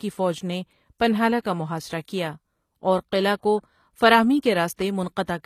کی فوج نے پنہالہ کا محاصرہ کیا، اور قلعہ کو فراہمی کے راستے منقطع